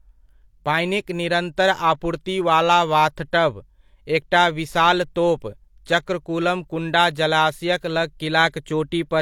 पानिक निरन्तर आपूर्ति वाला बाथटब, एकटा विशाल तोप, चक्रकुलम कुण्डा जलाशयक लग किलाक चोटी पर